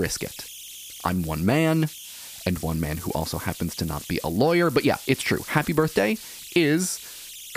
risk it? I'm one man, and one man who also happens to not be a lawyer. But yeah, it's true. Happy Birthday is